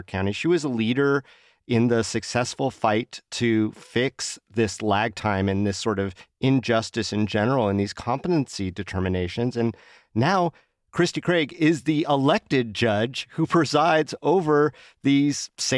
County, she was a leader in the successful fight to fix this lag time and this sort of injustice in general and these competency determinations. And now Christy Craig is the elected judge who presides over these same